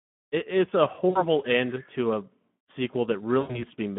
it's a horrible end to a sequel that really needs to be